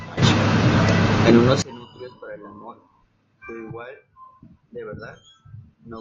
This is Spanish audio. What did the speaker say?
en unos cenutrios para el amor. yo igual, de verdad , no